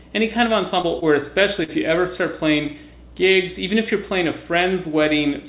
any kind of ensemble, or especially if you ever start playing gigs, even if you're playing a friend's wedding